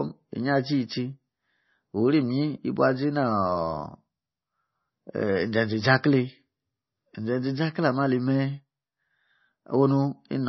inyi ma agi ta azina akwum inyi azi itsi orim inyi ibu azi-nor oh! zenze izakle zenze izakle ameh ali meh onu ino